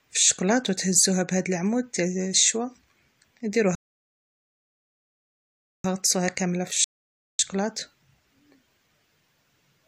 في الشوكولاط وتهزوها بهاد العمود تاع الشوا ديروها غطسوها كامله في الشكلاط